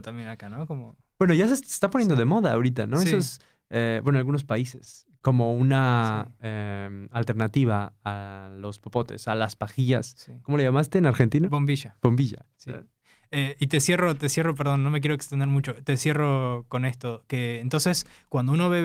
también acá, ¿no? Como bueno, ya se está poniendo de moda ahorita, ¿no? Eso es, eh, bueno, en algunos países, como una em, alternativa a los popotes, a las pajillas. ¿Cómo le llamaste en Argentina? Bombilla. Bombilla. Sí. Eh, y te cierro, te cierro, perdón, no me quiero extender mucho, te cierro con esto, que entonces cuando uno bebe